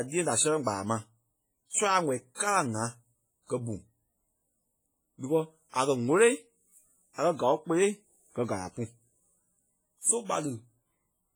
lîyaŋ da sɛlɛŋ gbaa ma. Sɔ́ya a wɔ̀ a kaa ŋa gɛ́ bu. Beccause a kɛ̀ woloi a kɛ̀ kao kpele gɛ́ gala pu. So ɓa lí